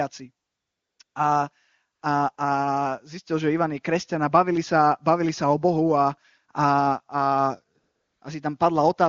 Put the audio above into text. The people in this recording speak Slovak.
A, a, a zistil, že Ivan je kresťan a bavili sa, bavili sa o Bohu a, a, a asi tam padla otázka